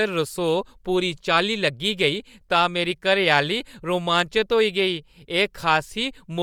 रसोऽ पूरी चाल्ली लग्गी गेई तां मेरी घरैआह्‌ली रोमांचत होई गेई। एह् खासी